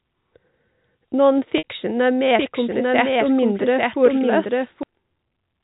"Non-Fiction" er mer komplisert og mindre forløst.